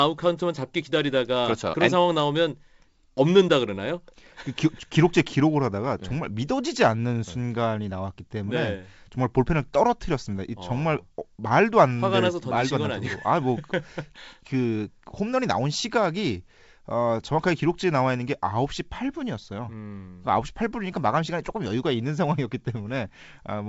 아웃 카운트만 잡기 기다리다가 그렇죠. 그런 상황 나오면 없는다 그러나요? 그 기, 기록제 기록을 하다가 네. 정말 믿어지지 않는 네. 순간이 나왔기 때문에 네. 정말 볼펜을 떨어뜨렸습니다. 이 어. 정말 어, 말도 안 되는 말도 건 아니고 아뭐그 그 홈런이 나온 시각이 어, 정확하게 기록지에 나와 있는 게 9시 8분이었어요. 음. 그까 9시 8분이니까 마감 시간에 조금 여유가 있는 상황이었기 때문에 아,